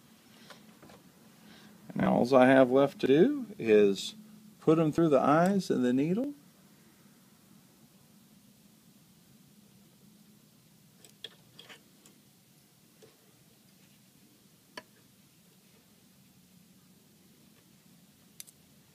Now all I have left to do is put them through the eyes of the needle